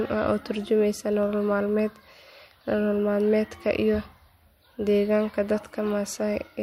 ah oo ka turjumaysa nolol maalmeedka iyo deegaanka dadka masaai